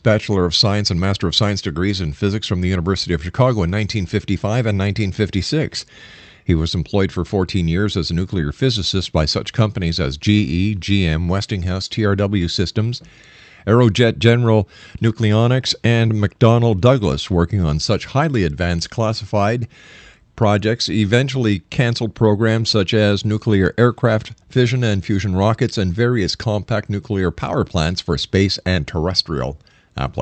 Bachelor of Science and Master of Science degrees in physics from the University of Chicago in 1955 and 1956. He was employed for 14 years as a nuclear physicist by such companies as GE, GM, Westinghouse, TRW Systems, Aerojet General Nucleonics, and McDonnell Douglas, working on such highly advanced classified projects eventually canceled programs such as nuclear aircraft, fission and fusion rockets, and various compact nuclear power plants for space and terrestrial